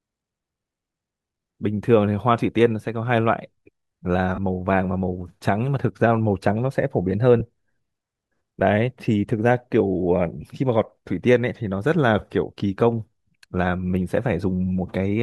bình thường thì hoa thủy tiên nó sẽ có hai loại là màu vàng và màu trắng nhưng mà thực ra màu trắng nó sẽ phổ biến hơn đấy thì thực ra kiểu ờ, khi mà gọt thủy tiên ấy thì nó rất là kiểu kỳ công là mình sẽ phải dùng một cái